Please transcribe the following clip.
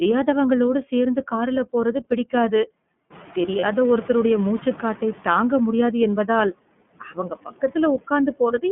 தெரியாதவங்களோடு சேர்ந்து காருல போறது பிடிக்காது. தெரியாத ஒருத்தருடைய மூச்சுக்காத்தை தாங்க முடியாது என்பதால் அவங்க பக்கத்துல உக்காந்து போறது